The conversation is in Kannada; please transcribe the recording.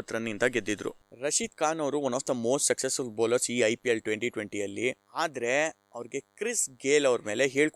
ರನ್ ಇಂದ ಗೆದ್ದಿದ್ರು ರಶೀದ್ ಖಾನ್ ಅವರು one of the most successful bowlers ಈ ಐ ಪಿ ಎಲ್ ಟ್ವೆಂಟಿ ಟ್ವೆಂಟಿಯಲ್ಲಿ ಆದ್ರೆ ಅವ್ರಿಗೆ ಕ್ರಿಸ್ ಗೇಲ್ ಅವ್ರ ಮೇಲೆ